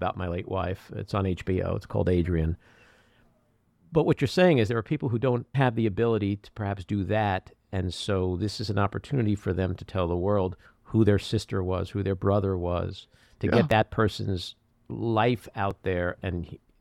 about my late wife. It's on HBO. It's called Adrienne. But what you're saying is there are people who don't have the ability to perhaps do that. And so this is an opportunity for them to tell the world who their sister was, who their brother was, to yeah. get that person's life out there and